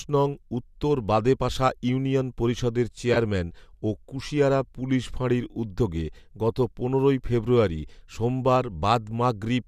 নং উত্তর বাদেপাশা ইউনিয়ন পরিষদের চেয়ারম্যান ও কুশিয়ারা পুলিশ ফাঁড়ির উদ্যোগে গত পনেরোই ফেব্রুয়ারি সোমবার বাদ মাগরিব